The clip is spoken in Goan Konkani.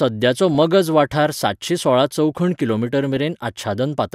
सद्याचो मगज वाठार सातशे सोळा चौखण किलोमीटरमेरेन आच्छादन पातळ्ळा.